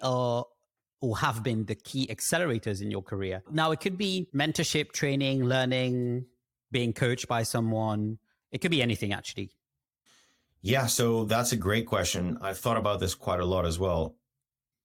uh, or have been the key accelerators in your career? Now, it could be mentorship, training, learning, being coached by someone. It could be anything, actually. Yeah, so that's a great question. I've thought about this quite a lot as well.